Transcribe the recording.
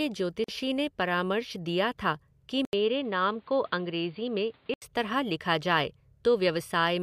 के ज्योतिषी ने परामर्श दिया था कि मेरे नाम को अंग्रेज़ी में इस तरह लिखा जाए तो व्यवसाय